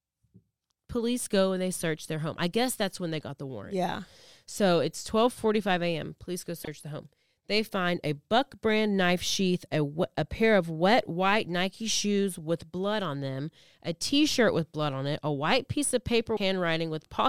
Police go and they search their home. I guess that's when they got the warrant. Yeah. So it's 12:45 a.m. Police go search the home. They find a Buck brand knife sheath, a, a pair of wet white Nike shoes with blood on them, a t shirt with blood on it, a white piece of paper handwriting with